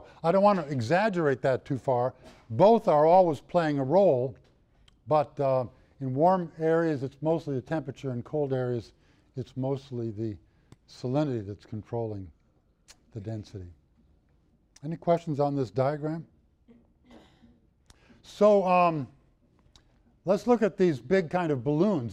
I don't want to exaggerate that too far. Both are always playing a role, but uh, in warm areas, it's mostly the temperature. In cold areas, it's mostly the salinity that's controlling the density. Any questions on this diagram? So um, let's look at these big kind of balloons.